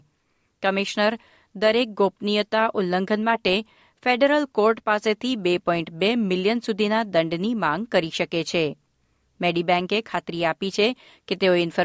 commissioner દરેક ગોપનીયતા ઉલ્લંઘન માટે ફેડરલ કોર્ટ પાસેથી બે પોઈન્ટ બે મિલિયન સુધીના દંડની માંગ કરી શકે છે મેડી ખાતરી આપી છે કે તેઓ